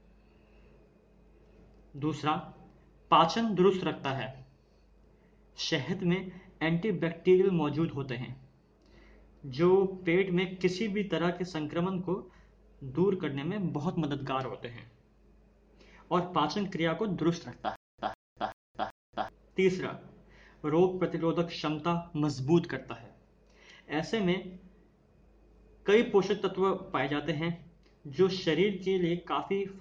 दूसरा पाचन दुरुस्त रखता है शहद में एंटीबैक्टीरियल मौजूद होते हैं जो पेट में किसी भी तरह के संक्रमण को दूर करने में बहुत मददगार होते हैं और पाचन क्रिया को दुरुस्त रखता तीसरा रोग प्रतिरोधक क्षमता मजबूत करता है ऐसे में कई पोषक तत्व पाए जाते हैं जो शरीर के लिए काफ़ी